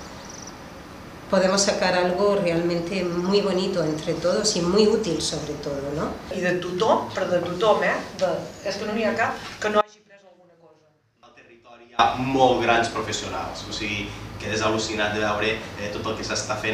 podemos sacar algo realmente muy bonito entre todos y muy útil sobre todo, no? I de tothom, però de tothom, eh? De, és que no n'hi ha cap que no ha molt grans professionals, o sigui, quedes al·lucinat de veure eh, tot el que s'està fent